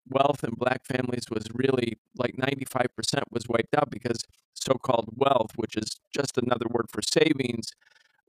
wealth in black families was really like 95% was wiped out because so called wealth, which is just another word for savings,